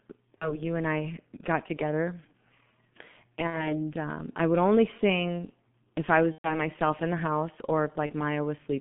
you and I got together, and um, I would only sing if I was myself in the house or if like Maya was sleeping